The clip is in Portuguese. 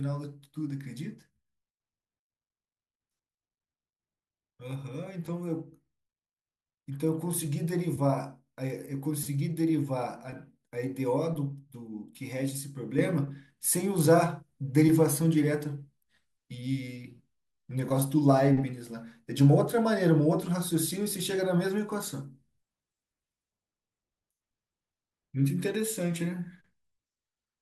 final de tudo, acredita? Aham, então eu, então eu consegui derivar, a- eu consegui derivar a, a EDO do, do que rege esse problema sem usar derivação direta e o negócio do Leibniz lá. É de uma outra maneira, um outro raciocínio e você chega na mesma equação. Muito interessante, né?